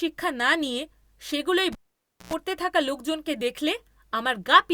শিক্ষা না নিয়ে সেগুলোই করতে থাকা লোকজনকে দেখলে আমার গা